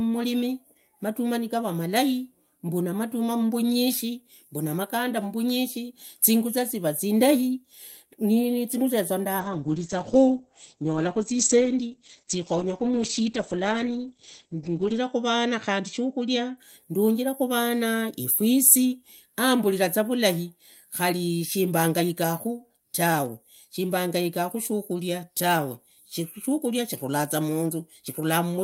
mumurimi, matamaa nigurua malai, mbuna madumaa mbunyishi, mbuna magando mbunyishi zinguzaa zivaa zindai, niizinguza yezo ndaha ngurizakhu nyolakhu zisendi zikhonyakhu mushida fulani ngurirekhu vane khandi shikhuria, ndunjirekhu vana ifisi hamberiraze vulai khari vulai shimbangaika khu tawe, shimbangaika shikharia tawe, shikhuria shirula za munzu, shirulaza